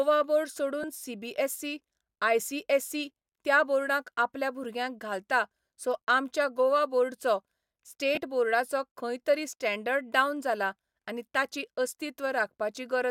Goa board सोडून C B S C, I C S E त्या बोर्डांक आपल्या भुरग्यांक घालता सो आमच्या गोवा बोर्डचो, स्टॅट बोर्डाचें खंय तरी स्टेंडर्ड डावन जाला आनी ताची अस्तित्व राखपाची गरज